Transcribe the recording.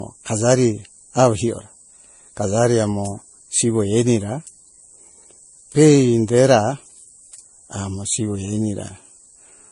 kazari auwo hiona kazari amo siwo eni ra peindera amo siwo henira